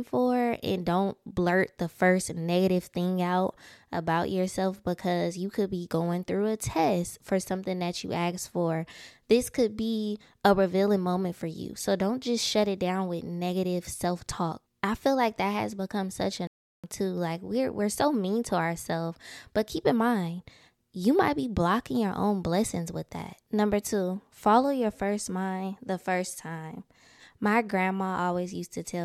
for and don't blurt the first negative thing out about yourself because you could be going through a test for something that you asked for. This could be a revealing moment for you. So don't just shut it down with negative self talk. I feel like that has become such a too. Like we're we're so mean to ourselves, but keep in mind you might be blocking your own blessings with that. Number two, follow your first mind the first time. My grandma always used to tell